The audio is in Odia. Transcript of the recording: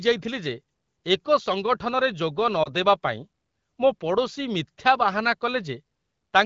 ଯାଇଥିଲି ଯେ ଏକ ସଙ୍ଗଠନରେ ଯୋଗ ନଦେବା ପାଇଁ ମୋ ପଡ଼ୋଶୀ ମିଥ୍ୟା ବାହାନା କଲେ ଯେ